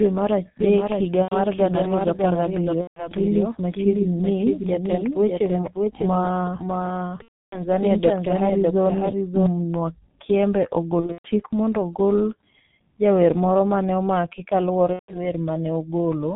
dwe mar adek higa mar 2017. release Machiegni ni, Jatend weche weche weche e Tanzania, Dr. Harrison Mwakyembe, ogolo chik mondo ogol jawer moro mane omaki kaluwore wer mare mane ogolo